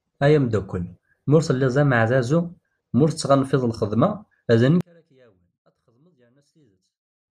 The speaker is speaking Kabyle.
Ay amddakel, ma ur telliḍ d ameɛdazu, ma ur tettɣanfiḍ lxedma, d nekk ara ak-yawin , ad txedmeḍ yerna s tidet.